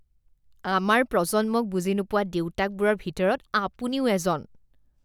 আমাৰ প্ৰজন্মক বুজি নোপোৱা দেউতাকবোৰৰ ভিতৰত আপুনিও এজন